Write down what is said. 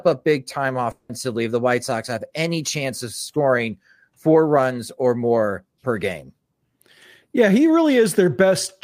up big time offensively if the White Sox have any chance of scoring four runs or more per game. Yeah, he really is their best